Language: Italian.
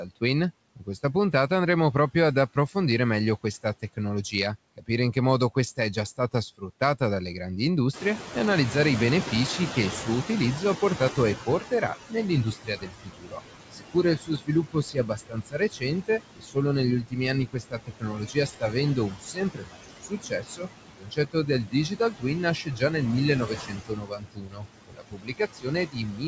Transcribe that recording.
twin? In questa puntata andremo proprio ad approfondire meglio questa tecnologia, capire in che modo questa è già stata sfruttata dalle grandi industrie e analizzare i benefici che il suo utilizzo ha portato e porterà nell'industria del futuro. Seppure il suo sviluppo sia abbastanza recente e solo negli ultimi anni questa tecnologia sta avendo un sempre maggior successo, il concetto del digital twin nasce già nel 1991 con la pubblicazione di Mirror